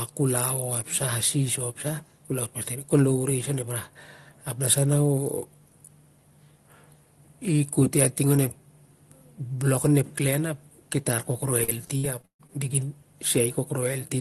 ep kulou o a sis o ep sa kon low rais onep rah ap nasa u i koy iai ting onep bolok nun ep klen ap ki far kok roel ti ap di ki se i kok roel ti